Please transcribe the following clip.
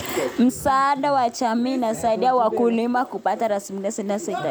Msaada wa jamii unasaidia wakulima kupata rasilimali zinazohitajika.